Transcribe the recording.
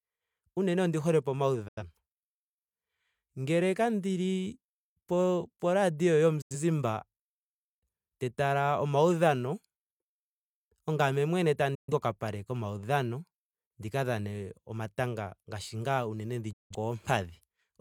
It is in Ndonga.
unene ondi hole pomaudhano. Ngele kandili po- po radio yomuzizimba te tala omaudhano. ongame mwene tandiyi kokapale komaudhano ndi ka dhane omatanga ngaashi ngaa unene ndi lyokoompadhi.